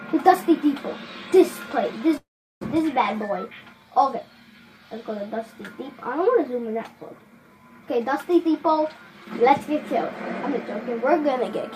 The Dusty Depot. This place, this this bad boy. Okay. Let's go to Dusty Depot. I don't want to zoom in that close. Okay, Dusty Depot, let's get killed. I'm not joking, we're gonna get